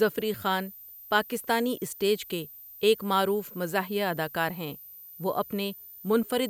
Zafri Khan Pakistani stage کے ایک معروف مزاحیہ اداکار ہیں وه اپنے منفرد